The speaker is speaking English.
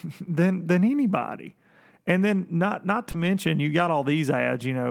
than than anybody. And then not not to mention you got all these ads, you know,